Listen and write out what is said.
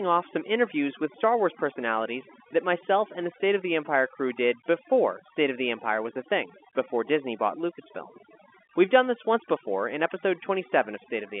off some interviews with Star Wars personalities that myself and the State of the Empire crew did before State of the Empire was a thing, before Disney bought Lucasfilm. We've done this once before in episode 27 of State of the